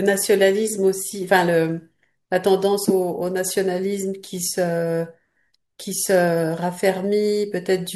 nationalisme aussi, enfin le, la tendance au, au nationalisme qui se, qui se raffermit, peut-être du